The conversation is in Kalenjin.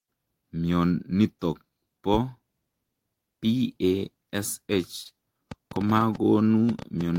Mionitok poo PASH komagonuu miondoop